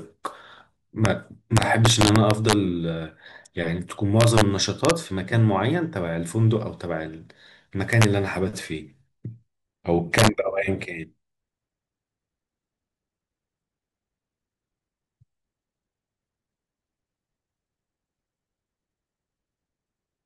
ما ما احبش ان انا افضل آه، يعني تكون معظم النشاطات في مكان معين تبع الفندق او تبع المكان اللي انا حبات فيه او الكامب او ايا كان